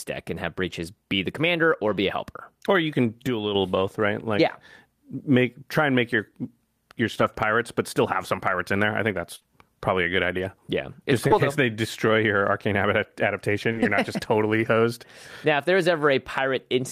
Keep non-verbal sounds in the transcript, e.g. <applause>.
deck and have Breeches be the commander or be a helper. Or you can do a little both, right? Like yeah. make try and make your your stuff pirates, but still have some pirates in there. I think that's probably a good idea. Yeah, it's just cool, in case though. they destroy your arcane habit adaptation, you're not just <laughs> totally hosed. Now, if there was ever a pirate